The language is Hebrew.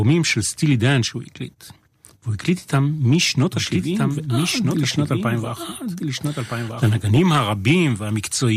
האלבומים של סטילי דן שהוא הקליט. והוא הקליט איתם משנות ה-70 ועד לשנת 2001. לנגנים הרבים והמקצועיים